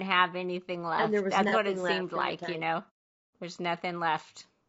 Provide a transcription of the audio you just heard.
have anything left. That's what it seemed like. You know, there's nothing left.